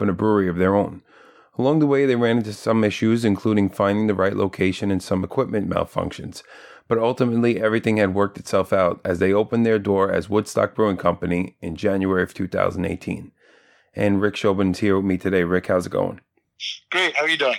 a brewery of their own. Along the way, they ran into some issues, including finding the right location and some equipment malfunctions. But ultimately, everything had worked itself out as they opened their door as Woodstock Brewing Company in January of 2018. And Rick Shobin's here with me today. Rick, how's it going? Great. How are you doing?